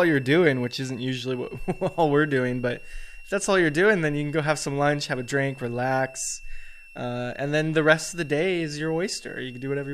you're doing, which isn't usually what all we're doing, but if that's all you're doing, then you can go have some lunch, have a drink, relax. Uh, and then the rest of the day is your oyster. You can do whatever